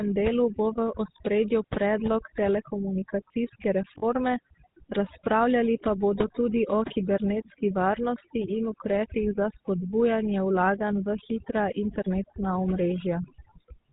delu bo v ospredju predlog telekomunikacijske reforme, razpravljali pa bodo tudi o kibernetski varnosti in ukrepih za spodbujanje vlaganj v hitra internetna omrežja.